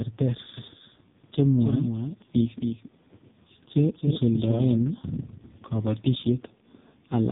terter chemwoe biik che isuldoen kobotishet anan